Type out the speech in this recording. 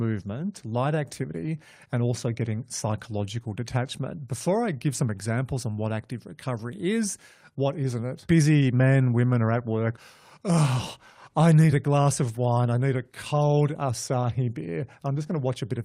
movement, light activity, and also getting psychological detachment. Before I give some examples on what active recovery is, what isn't it? Busy men, women are at work. Oh, I need a glass of wine, I need a cold Asahi beer, I'm just going to watch a bit of